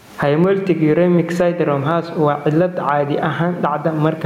Hemolytic uremic syndrome (HUS) waa cillad caadi ahaan dhacda marka